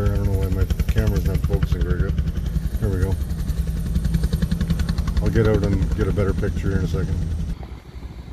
I don't know why my camera's not focusing very good. There we go. I'll get out and get a better picture in a second.